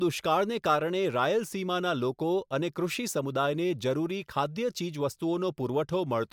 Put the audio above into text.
દુષ્કાળને કારણે રાયલસીમાના લોકો અને કૃષિ સમુદાયને જરૂરી ખાદ્ય ચીજવસ્તુઓનો પુરવઠો મળતો